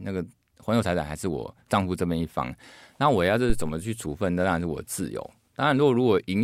那个婚后财产还是我丈夫这边一方，那我要是怎么去处分，当然是我自由。当然，如果如果影